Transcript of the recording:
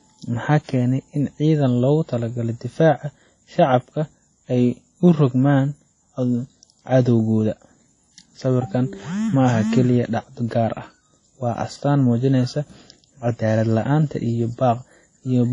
maxa kani in cidan lagu talagala difaca shacabka u rogman cadowkoda siwirkan maxa kali ah dacda gar ah wa astan mujinaysoh cadal laanta iyo